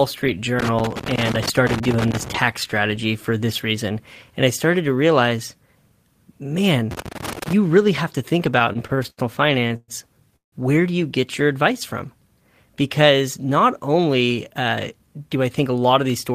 street journal and i started doing this tax strategy for this reason and i started to realize man you really have to think about in personal finance where do you get your advice from? Because not only uh, do I think a lot of these